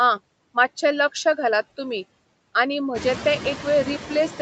आ, मातशें लक्ष घालात तुमी आनी म्हजें तें एकवेळ रिप्लेस